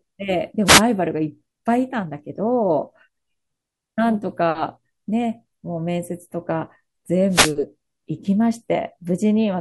て、でもライバルがいっぱいいたんだけど、なんとかね、もう面接とか全部行きまして、無事に